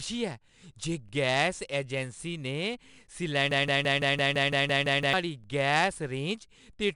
खुशी ऐ जे गैस अजैंसी ने सलैंडर साढ़ी गैस रेंज ते